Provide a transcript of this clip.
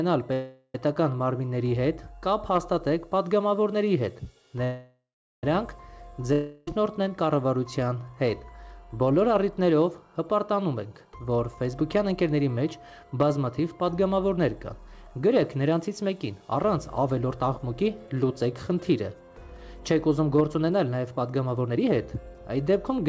ունենալ պետական մարմինների հետ, կապ հաստատեք падգամավորների հետ։ Նրանք միջնորդն են կառավարության հետ։ Բոլոր առիթներով հպարտանում ենք, որ Facebook-յան ընկերների մեջ բազմաթիվ падգամավորներ կան Գրեք նրանցից մեկին, առանց ավելորդ աղմուկի լուծեք խնդիրը։ Չեք ուզում գործ ունենալ նաև падգամավորների հետ, այդ դեպքում